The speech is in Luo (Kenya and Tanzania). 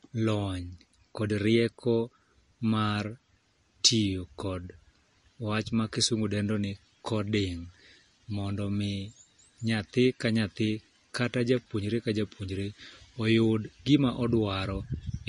lony kod rieko mar tiyo kod wach ma kisungu dendo ni coding mondo mi, nyathi ka nyathi kata japuonjre ka japuonjre oyud gima odwaro